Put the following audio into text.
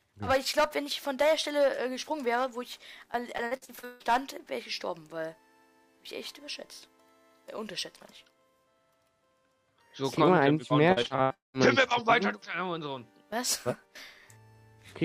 Ja. Aber ich glaube, wenn ich von der Stelle äh, gesprungen wäre, wo ich an, an der letzten Folge stand, wäre ich gestorben, weil ich echt überschätzt. Äh, unterschätzt, meine ich. So Kriegt man eigentlich mehr weiter. Schaden, wenn man... Tim, wir brauchen weiter, du kleiner Hurensohn. Was? Kriegt